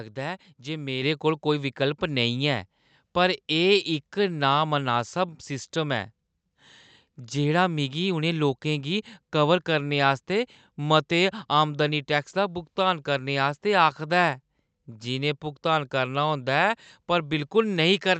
लगदा ऐ जे मेरे कोल कोई विकल्प नेईं ऐ, पर एह् इक नामनासब सिस्टम ऐ जेह्ड़ा मिगी उ'नें लोकें गी कवर करने आस्तै मते आमदनी टैक्स दा भुगतान करने आस्तै आखदा ऐ जिʼनें भुगतान करना होंदा ऐ पर बिलकुल नेईं